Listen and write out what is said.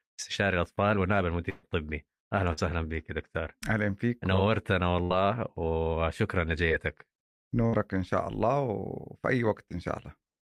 استشاري الاطفال ونائب المدير الطبي اهلا وسهلا بك يا دكتور اهلا فيك نورتنا والله وشكرا لجيتك نورك ان شاء الله وفي اي وقت ان شاء الله